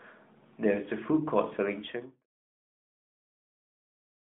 there is a food court selling Cheng Tng behind Boone's house